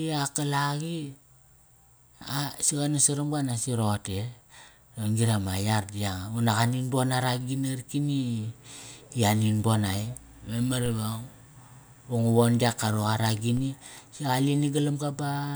ak ka la ak i, ah si qa nas saramga nasi roqote e? Ron gri ama yar di yanga, unak anin bona ra agini qarkani i i anin bona e? Memar iva, va ngu von yak ka roqa ra agini, si qalini galamga